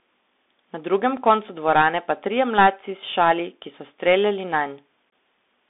Na drugem koncu dvorane pa trije mladci s šali, ki so streljali nanj.